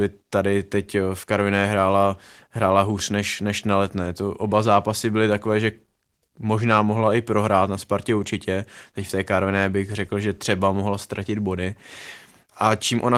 by tady teď eh, v Karviné hrála, hrála hůř než, než na letné. To oba zápasy byly takové, že možná mohla i prohrát na Spartě určitě. Teď v té Karviné bych řekl, že třeba mohla ztratit body. A čím ona